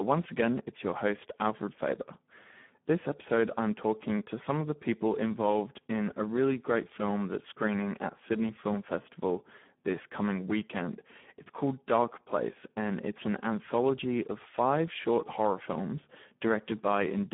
once again, it's your host, Alfred Faber. This episode, I'm talking to some of the people involved in a really great film that's screening at Sydney Film Festival this coming weekend. It's called Dark Place, and it's an anthology of five short horror films directed by